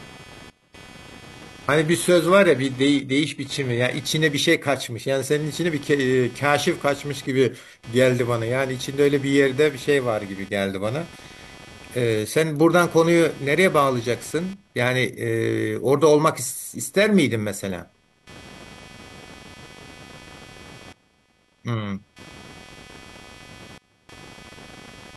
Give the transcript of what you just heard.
Hani bir söz var ya bir dey- değiş biçimi ya içine bir şey kaçmış. Yani senin içine bir ke- e, kaşif kaçmış gibi geldi bana. Yani içinde öyle bir yerde bir şey var gibi geldi bana. Ee, sen buradan konuyu nereye bağlayacaksın? Yani e, orada olmak is- ister miydin mesela? Hmm.